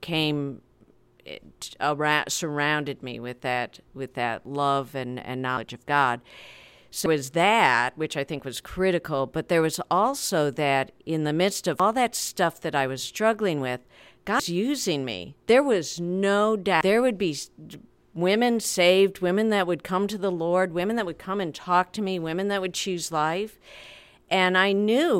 came around, surrounded me with that with that love and, and knowledge of God. So was that, which I think was critical, but there was also that in the midst of all that stuff that I was struggling with, God was using me. There was no doubt. There would be women saved, women that would come to the Lord, women that would come and talk to me, women that would choose life. And I knew